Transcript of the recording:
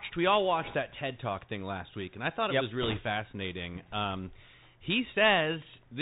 we all watched that TED Talk thing last week, and I thought it yep. was really fascinating. Um, he says